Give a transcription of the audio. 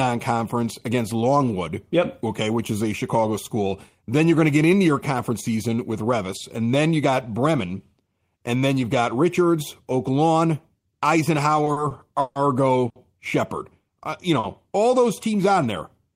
non conference against Longwood. Yep. Okay, which is a Chicago school. Then you're going to get into your conference season with Reavis. And then you got Bremen. And then you've got Richards, Oak Lawn, Eisenhower, Argo, Shepard. Uh, you know, all those teams on there